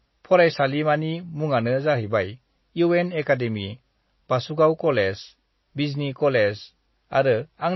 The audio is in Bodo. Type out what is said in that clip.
फरायसालिमानि मुङानो जाहैबाय इउ एन एकादेमी(UN Academy), बासुगाव कलेज(college), बिजनि कलेज(college) आरो